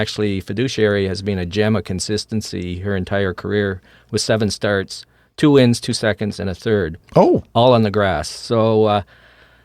actually, Fiduciary has been a gem of consistency her entire career with seven starts, two wins, two seconds, and a third. Oh. All on the grass. So uh,